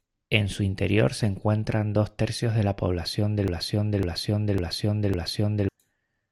En su interior se encuentran dos tercios de la población del